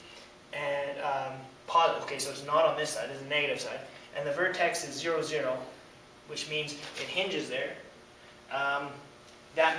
and um, positive, okay, so it's not on this side, it's the negative side, and the vertex is 0, 0, which means it hinges there, um, that